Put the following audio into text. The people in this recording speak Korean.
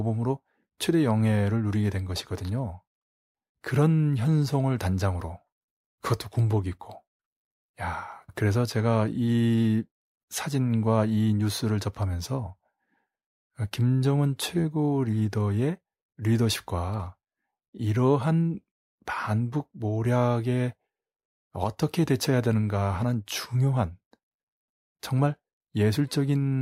모범으로 최대 영예를 누리게 된 것이거든요. 그런 현성을 단장으로 그것도 군복 입고 야 그래서 제가 이 사진과 이 뉴스를 접하면서 김정은 최고 리더의 리더십과 이러한 반북 모략에 어떻게 대처해야 되는가 하는 중요한 정말 예술적인